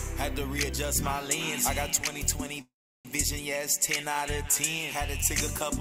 Had to readjust my lens. I got 2020 vision, yeah, it's 10 out of 10. Had to take a couple